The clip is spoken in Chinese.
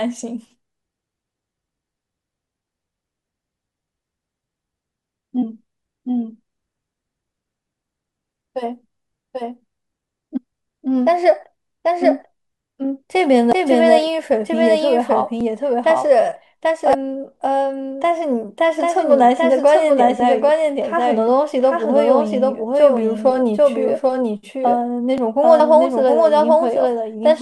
行。嗯，对，但是。嗯。这边的这边的英语水平也特别好，但是，嗯，但是你但是寸步难行的关键点在于，他很多东西都不会用英语，就比如说你去，嗯，那种公共交通之类的一定会有，但